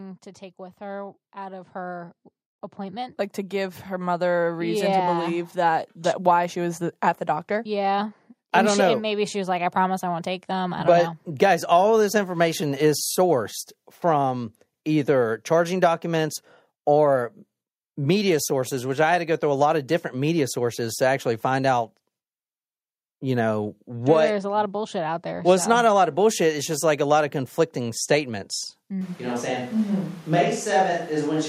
to take with her out of her appointment. Like to give her mother a reason Yeah. to believe that that why she was the, at the doctor. Yeah. I And don't she- know. and maybe she was like, I promise I won't take them. I don't know. But guys, all this information is sourced from either charging documents or media sources, which I had to go through a lot of different media sources to actually find out, you know, what. There's a lot of bullshit out there. well, it's not a lot of bullshit. It's just like a lot of conflicting statements. Mm. You know what I'm saying? Mm-hmm. May 7th is when she